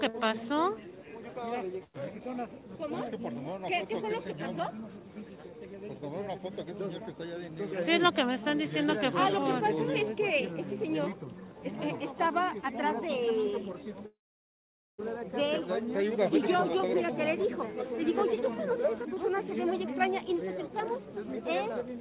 que pasó? ¿Cómo? ¿Qué, fue lo que pasó? por una foto señor que está allá de Sí, es lo que me están diciendo que ah, fue. Ah, lo que pasó es que ese señor estaba atrás de, él. Y yo, yo fui la que le dijo. Le digo, oye, ¿tú conoces a esa persona? Se ve muy extraña. Y nos acercamos, ¿eh?